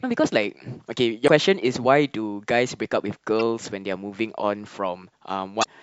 no because like okay question is why do guys break up with girls when they are moving on from um